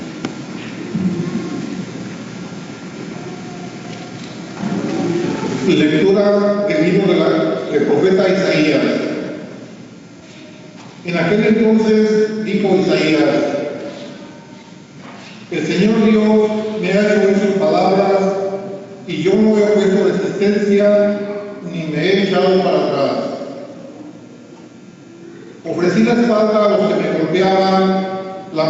Lectura